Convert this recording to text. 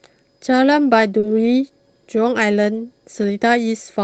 Jalan Baiduri Jurong Island Seletar East